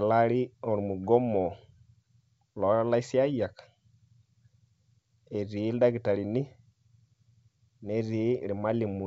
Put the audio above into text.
ari ormugomo lo laisiayiak [] etii dakitarini, netii ilmalimuni